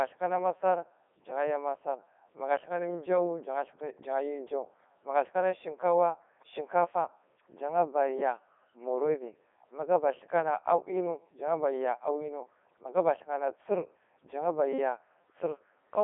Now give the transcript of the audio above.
atukana massar jan aya mossa maga atukana ujawo jan atuka jan aya ujawo maga atawokana shunkawa shinkaf fa abaya morowori maga aba tuwoka nar awinu jan abaya awinu maga aba tuwokana sir jan abaya sir